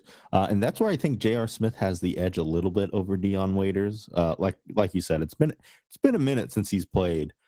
Uh, and that's where I think J.R. Smith has the edge a little bit over Dion Waiters. Uh, like like you said, it's been it's been a minute since he's played.